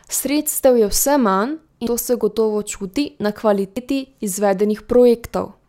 'Sredstev je vse manj in to se gotovo čuti na kvaliteti izvedenih projektov.